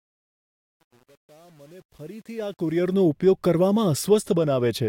સેવાની નીચી ગુણવત્તા મને ફરીથી આ કુરિયરનો ઉપયોગ કરવામાં અસ્વસ્થ બનાવે છે.